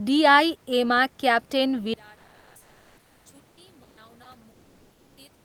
डिआइएमा captain Virat Bakshi, छुट्टी मनाउन मुम्बईस्थित